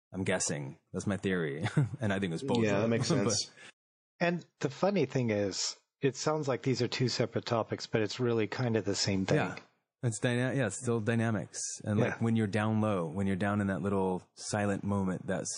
I'm guessing. That's my theory. and I think it was both. Yeah, that makes sense. but, and the funny thing is, it sounds like these are two separate topics, but it's really kind of the same thing. Yeah. It's dynamic. Yeah, it's still dynamics. And like when you're down low, when you're down in that little silent moment, that